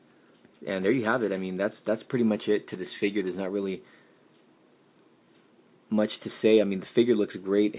and there you have it. I mean, that's that's pretty much it to this figure. There's not really much to say. I mean, the figure looks great